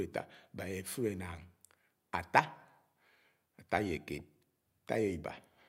abáa-ye-efudenáng, àtá, àtá-ye-kéed, àtá-ye-ìbá,